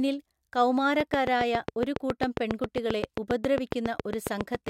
കൗമാരക്കാരായ ഒരു കൂട്ടം പെൺകുട്ടികളെ ഉപദ്രവിക്കുന്ന ഒരു സംഘത്തെ